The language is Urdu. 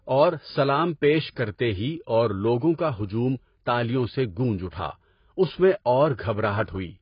اور سلام پیش کرتے ہی اور لوگوں کا ہجوم تالیوں سے گونج اُٹھا، اُس میں اور گھبراہٹ ہوئی۔